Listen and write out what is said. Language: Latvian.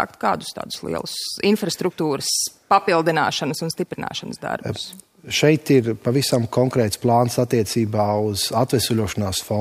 kādus tādus lielus infrastruktūras papildināšanas un stiprināšanas darbus? Šeit ir pavisam konkrēts plāns attiecībā uz atvesuļošanās